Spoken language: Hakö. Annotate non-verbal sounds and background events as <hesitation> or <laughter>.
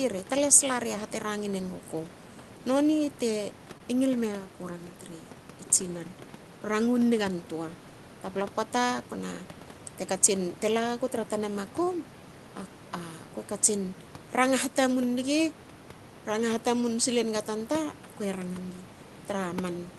ri take slari aha te rangin enuguku. Nonte <hesitation> ngil megaku ranga tre tsinar rangu nigantoa. Tapla poata kona. te katsin la gaku tra tana makum. akue katsin ranga hatamun ngi tra man